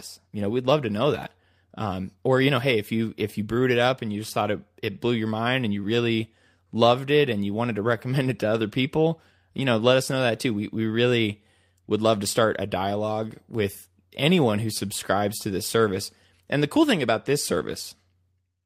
us. You know, we'd love to know that. Um, or you know, hey, if you if you brewed it up and you just thought it it blew your mind and you really loved it and you wanted to recommend it to other people, you know, let us know that too. We we really would love to start a dialogue with anyone who subscribes to this service. And the cool thing about this service,